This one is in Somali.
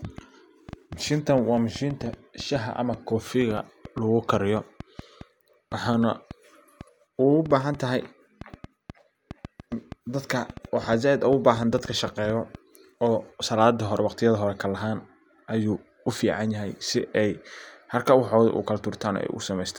Mashintan waa mashinta shaxa ama kofiga lagu kariyo. Waxaa zaid ugu bahan dadka shaqeyo oo saladi hore waqtiyada hore kalahan, ayu u fican yahay si ay haraka wahoda u sameytan oo u kalaturtan.